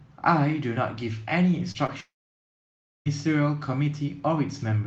I do not give any instructions Ministerial Committee or its